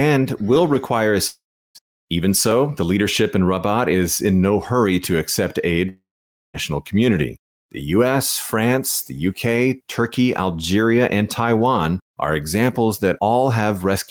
and will require Even so, the leadership in Rabat is in no hurry to accept aid international community. The US, France, the UK, Turkey, Algeria, and Taiwan are examples that all have rescue